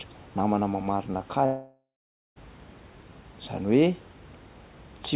namana mamarina an-kady. Zany hoe tsy